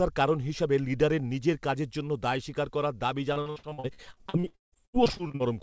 কারণ হিসেবে লিডারের নিজের কাজের জন্য দায় স্বীকার করার দাবি জানানোর সময় আমি একটুও সুর নরম